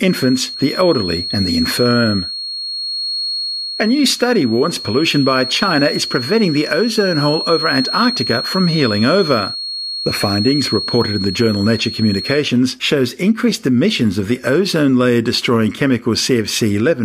infants, the elderly, and the infirm. A new study warns pollution by China is preventing the ozone hole over Antarctica from healing over. The findings, reported in the journal Nature Communications, shows increased emissions of the ozone layer destroying chemical CFC11